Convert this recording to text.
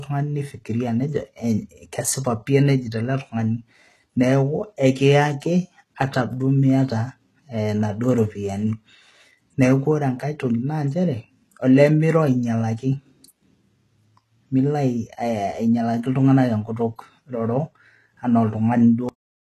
tungani nifiklria nejo kesipa pi enejito ele tungani niaku ekiya ake ata duo miata inaduo ropiani Niaku ore engae toki naa nchere olee miro ainyalaki miro ainyalaki iltung'anak enkutuk iroro anaa oltungani duo